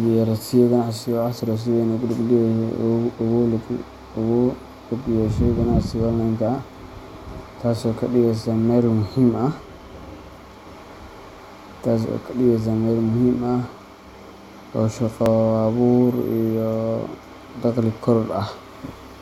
lug yeeshay ganacsiga online-ka, taas oo ka dhigaysa meel muhiim ah oo shaqo abuur iyo dakhli korodh ah.